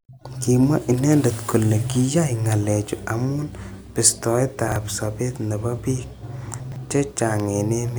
Kimwa inendet kole kiyai ngalechu amu bistoet ab sabet nebo bik. chechang eng